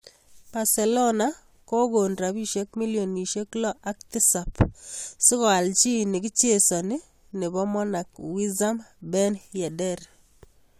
[Kioit] Barcelona kagon rabisiek milionisiek lok ak tisap si koal chi nekichesani nebo Monac Wissam Ben Yedder.